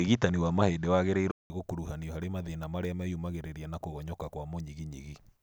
ũrigitani wa mahĩndĩ wagĩrĩirwo nĩ gũkuruhanio harĩ mathĩna marĩa meyumagĩria na kũgonyoka kwa mũnyiginyigi